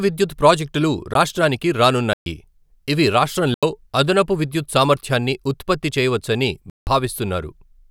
విద్యుత్ ప్రాజెక్టులు రాష్ట్రానికి రానున్నాయి, ఇవి రాష్ట్రంలో అదనపు విద్యుత్ సామర్థ్యాన్ని ఉత్పత్తి చేయవచ్చని భావిస్తున్నారు.